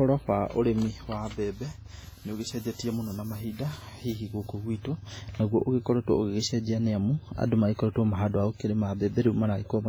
Ũhoro wa ũrĩmi wa mbembe, nĩ ũgĩcenjetie mũno na mahinda hihi gũkũ gwitũ, naguo ũgĩkoretwo ũgĩgĩcenjia nĩ amu, andũ magĩkoretwo handũ ha gũkĩrĩma mbembe rĩu maragĩkorwo